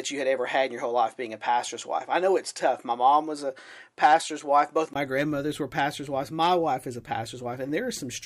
that you had ever had in your whole life being a pastor's wife. I know it's tough. My mom was a pastor's wife. Both my grandmothers were pastor's wives. My wife is a pastor's wife, and there are some